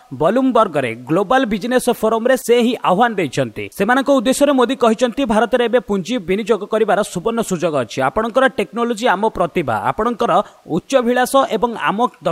ବଲୁମବର୍ଗରେ global business ଫୋରମରେ ସେ ଏହି ଆହ୍ୱାନ ଦେଇଛନ୍ତି ସେମାନଙ୍କ ଉଦ୍ଦେଶ୍ୟରେ ମୋଦି କହିଛନ୍ତି ଭାରତରେ ଏବେ ପୁଞ୍ଜି ବିନିଯୋଗ କରିବାର ସୁବର୍ଣ୍ଣ ସୁଯୋଗ ଅଛି ଆପଣଙ୍କର ଟେକ୍ନୋଲୋଜି ଆମ ପ୍ରତିଭା ଆପଣଙ୍କର ଉଚ୍ଚଭିଳାସ ଏବଂ ଆମ